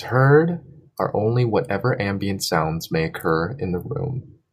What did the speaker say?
heard are only whatever ambient sounds may occur in the room.